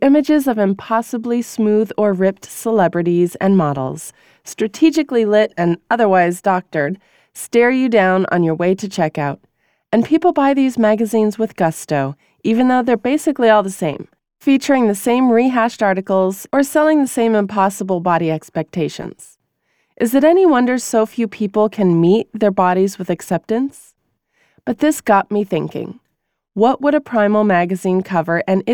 images of impossibly smooth or ripped celebrities and models, strategically lit and otherwise doctored, stare you down on your way to checkout. And people buy these magazines with gusto, even though they're basically all the same, featuring the same rehashed articles or selling the same impossible body expectations. Is it any wonder so few people can meet their bodies with acceptance? But this got me thinking what would a Primal magazine cover and